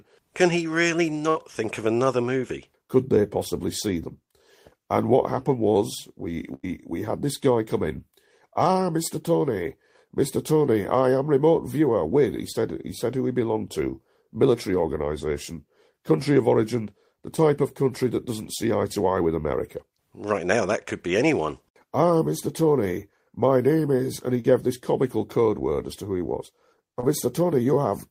Can he really not think of another movie? Could they possibly see them? And what happened was we, we, we had this guy come in. Ah, Mr. Tony, Mr. Tony, I am remote viewer with he said he said who he belonged to. Military organization, country of origin, the type of country that doesn't see eye to eye with America. Right now that could be anyone. Ah, Mr. Tony, my name is, and he gave this comical code word as to who he was. And uh, Mr. Tony, you have